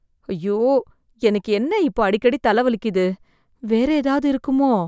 ஐயோ! எனக்கு என்ன இப்ப அடிக்கடி தலை வலிக்குது வேற ஏதாவது இருக்குமோ?